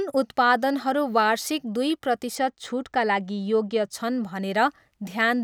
उत्पादनहरू वार्षिक दुई प्रतिशत छुटका लागि योग्य छन् भनेर ध्यान